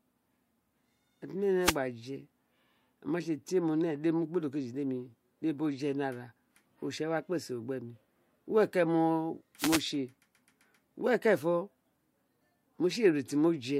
temi ed rigby je o mà tsi tie mo hear nr ara di emí bo kpese gbe grs oritse wa my were ofceren mo the wo kérènfo owun ré tsi enẹ tí mo je were kérén mo tse were keren fo owun re tsi ere ti mo je